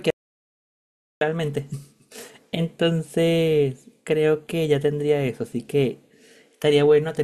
cualquier realmente. Entonces, creo que ya tendría eso, así que estaría bueno